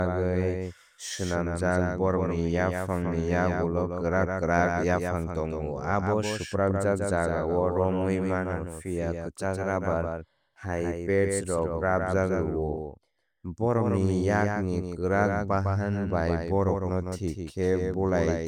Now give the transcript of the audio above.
bagwi swnamjak. Bórokni yaphangni yakgulo kwrak kwrak yaphang tongo. Abo swprakjak jagao romwi mano phiya kwchák rubber hai padsrok rabjak rwo. Bórokni yakni kwrak buhan bai bórokno thik khe bulai